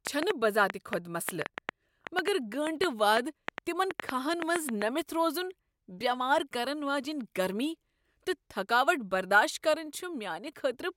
چھ نہٕ بذات خود مسلہٕ، مگر گٲنٹہٕ واد تِمن كھاہن منٛز نٔمِتھ روزُن، بیمار كرن واجیٚنۍ گرمی تہٕ تھکاوٹ برداشت کرٕنۍ چھُ میانہِ خٲطرٕ